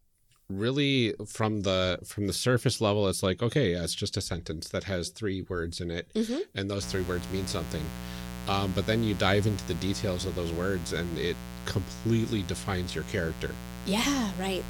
really from the from the surface level it's like okay yeah, it's just a sentence that has three words in it mm-hmm. and those three words mean something um, but then you dive into the details of those words and it completely defines your character yeah, right.